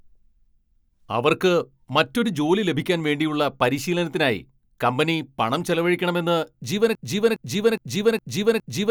അവർക്ക് മറ്റൊരു ജോലി ലഭിക്കാൻ വേണ്ടിയുള്ള പരിശീലനത്തിനായി കമ്പനി പണം ചെലവഴിക്കണമെന്ന് ജീവനക്കാർ